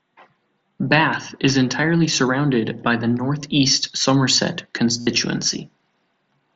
Bath is entirely surrounded by the North East Somerset constituency.